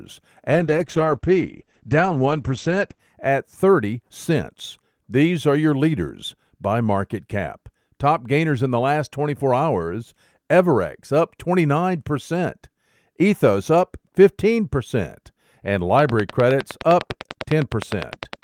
And XRP down 1% at 30 cents. These are your leaders by market cap. Top gainers in the last 24 hours Everex up 29%. Ethos up 15%, and LBRY credits up 10%.